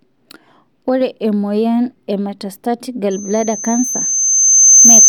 ore emoyiana na metastatic gallbladder canser, mee